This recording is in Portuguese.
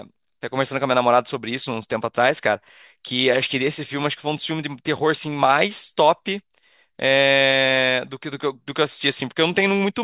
até conversando com a minha namorada sobre isso uns tempo atrás, cara, que acho que esse filme acho que foi um dos filmes de terror assim mais top é, do que, do que eu, do que eu assisti, assim, porque eu não tenho muito